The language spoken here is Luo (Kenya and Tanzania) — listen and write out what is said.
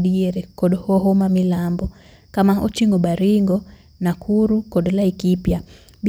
madiere kod hoho mamilambo. Kama oting'o Baringo, Nakuru kod Laikipia